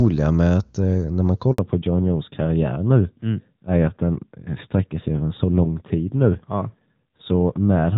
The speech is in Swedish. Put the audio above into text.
roliga med att eh, när man kollar på John Jones karriär nu mm. är ju att den eh, sträcker sig över en så lång tid nu. Ja. Så med